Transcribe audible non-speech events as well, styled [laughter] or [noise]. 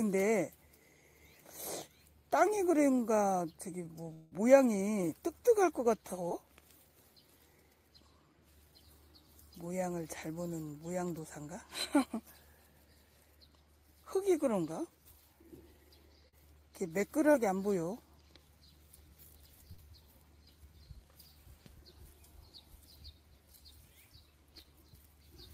근데 땅이 그런가 저기 뭐 모양이 뚝뚝할것 같아. 모양을 잘 보는 모양도산가? [laughs] 흙이 그런가? 이렇게 매끄럽게 안 보여.